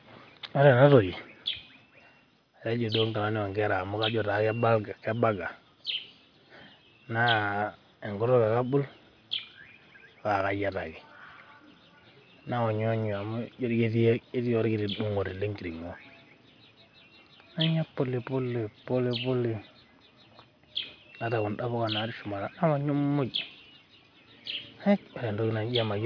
ore ena toki kejiduoo inkilani onkera amu kajo taa ke burger. naa enkutuk ake abol paa kayietaki .nayonyonyu amu ijoketii orkiti dung'oti le nkiring'o . nanya polepole , polepole, ata kunda puka natii shumata nanya mmuj. haij ore entoki naijo emayiolo